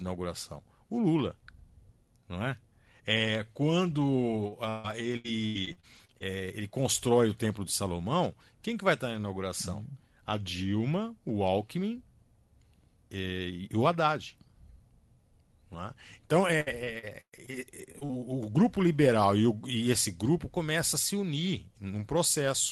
inauguração? O Lula, não é? é quando ele é, ele constrói o Templo de Salomão, quem que vai estar na inauguração? A Dilma, o Alckmin é, e o Haddad. É? Então, é, é, é o, o, grupo liberal e, o, e, esse grupo começa a se unir num processo.